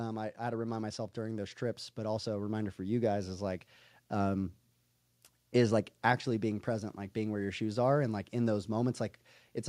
um, I, I had to remind myself during those trips, but also a reminder for you guys is like, um, is like actually being present, like being where your shoes are, and like in those moments, like it's